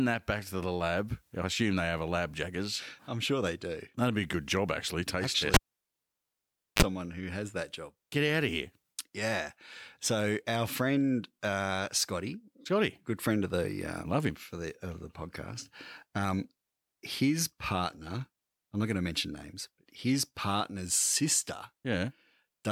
that back to the lab. I assume they have a lab, Jackers. I'm sure they do. That'd be a good job, actually, taste actually, someone who has that job. Get out of here. Yeah. So our friend uh, Scotty, Scotty, good friend of the uh, love him for the of the podcast. Um, his partner, I'm not going to mention names, but his partner's sister, yeah,